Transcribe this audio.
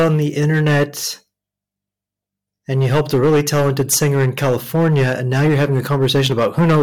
on the internet and you helped a really talented singer in California, and now you're having a conversation about who knows